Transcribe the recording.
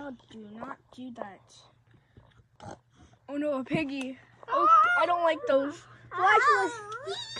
no, do not do that. Oh no, a piggy. Oh, I don't like those. Flashlights.